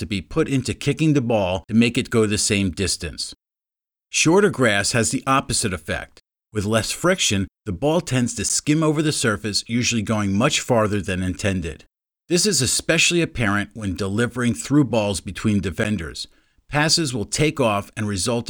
be put into kicking the ball to make it go the same distance. Shorter grass has the opposite effect. With less friction, the ball tends to skim over the surface, usually going much farther than intended. This is especially apparent when delivering through balls between defenders passes will take off and result